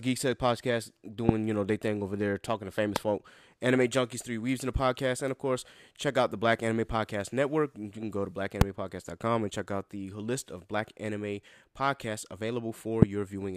Geek Set Podcast doing you know they thing over there talking to famous folk, anime junkies, three weaves in the podcast, and of course check out the Black Anime Podcast Network. You can go to blackanimepodcast.com and check out the list of Black Anime podcasts available for your viewing